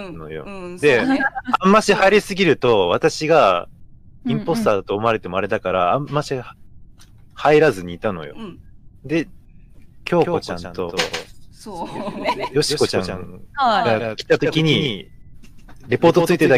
のよ。うんうん、で、ね、あんまし入りすぎると、私がインポスターだと思われてもあれだから、うんうん、あんまし入らずにいたのよ。うん、で、京子ちゃんと、そうね。よしこちゃんが来た時に、レポートついてた